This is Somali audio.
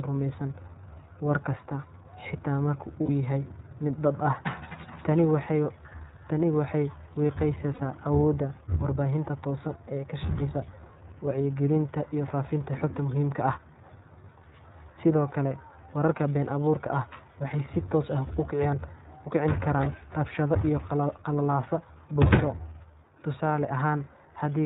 rumaysan war kasta, xitaa marka uu yahay mid dhab ah. Tani waxay wiiqaysaa awoodda warbaahinta toosan ee ka shaqeysa wacyigelinta iyo faafinta xogta muhiimka ah. Sidoo kale, wararka been abuurka ah waxay si toos ah u kicin karaan rabshado iyo qalalaase bulsho. Tusaale ahaan, haddii